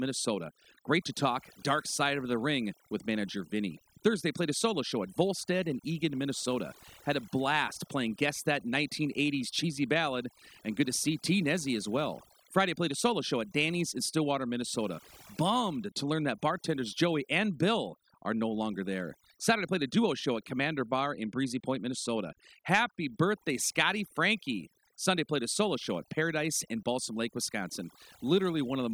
Minnesota. Great to talk, Dark Side of the Ring with manager Vinny. Thursday played a solo show at Volstead in Eagan, Minnesota. Had a blast playing Guess That 1980s cheesy ballad, and good to see T. Nezzy as well. Friday, I played a solo show at Danny's in Stillwater, Minnesota. Bummed to learn that bartenders Joey and Bill are no longer there. Saturday, I played a duo show at Commander Bar in Breezy Point, Minnesota. Happy birthday, Scotty Frankie. Sunday, I played a solo show at Paradise in Balsam Lake, Wisconsin. Literally one of the